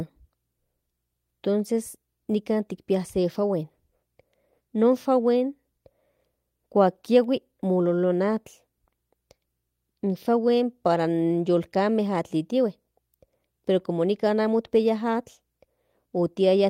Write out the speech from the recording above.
tonces nikan kinpia se shahuen kuak kiahui mololua in atl in shahuen para in yolkamen atliatihuen pero como nikan amo kinpiaya atl otiaya